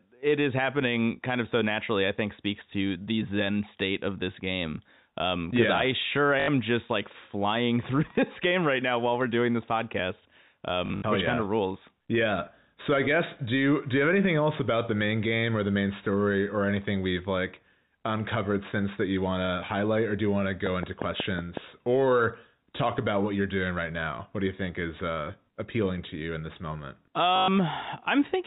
it is happening kind of so naturally, I think speaks to the zen state of this game. Because um, yeah. I sure am just like flying through this game right now while we're doing this podcast, um, oh, which yeah. kind of rules. Yeah. So I guess do you do you have anything else about the main game or the main story or anything we've like uncovered since that you want to highlight, or do you want to go into questions or talk about what you're doing right now? What do you think is uh, appealing to you in this moment? Um, I'm